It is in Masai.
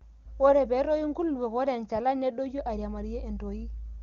ore pee etoyu inkulupuok, ore enchalan nedoyio airiamariyie entoyiei